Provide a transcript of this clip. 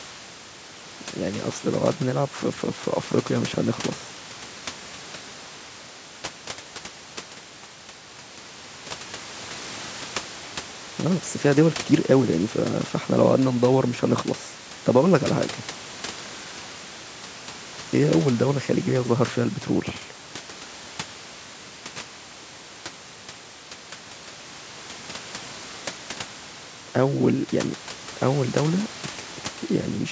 يعني اصل لو قعدنا نلعب في, في, في افريقيا مش هنخلص آه بس فيها دول كتير قوي يعني ف... فاحنا لو قعدنا ندور مش هنخلص طب اقول لك على حاجة ايه اول دولة خليجية ظهر فيها البترول اول يعني اول دوله اكت... اكت- يعني مش